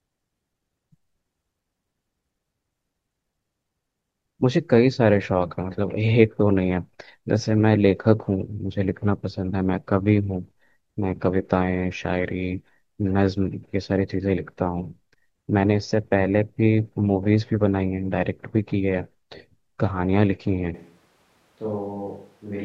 मुझे कई सारे शौक हैं मतलब एक तो नहीं है जैसे मैं लेखक हूँ मुझे लिखना पसंद है मैं कवि हूँ मैं कविताएं शायरी नज्म ये सारी चीज़ें लिखता हूँ मैंने इससे पहले भी मूवीज़ भी बनाई हैं डायरेक्ट भी की है कहानियाँ लिखी हैं तो मेरी